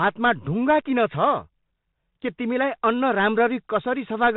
भातमा ढुङ्गा किन छ? के तिमीलाई अन्न राम्ररी कसरी सफा